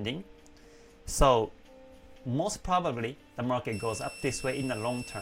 So most probably the market goes up this way in the long term